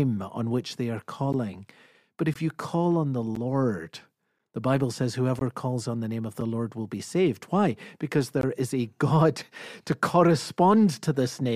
on which they are calling. But if you call on the Lord, the Bible says, whoever calls on the name of the Lord will be saved. Why? Because there is a God to correspond to this name